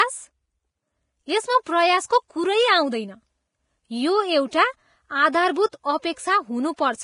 यसमा प्रयासको कुरै आउँदैन, यो एउटा आधारभूत अपेक्षा हुनुपर्छ।